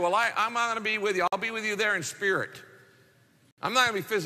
Well, I, am not gonna be with you, I'll be with you there in spirit. I'm not gonna be physically